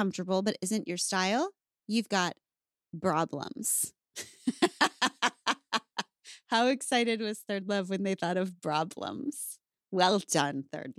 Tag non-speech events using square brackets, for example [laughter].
comfortable but isn't your style, you've got problems. [laughs] How excited was Third Love when they thought of problems? Well done, Third